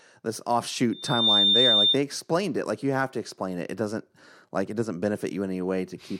this offshoot timeline there. Like they explained it. Like you have to explain it. It doesn't like it doesn't benefit you in any way to keep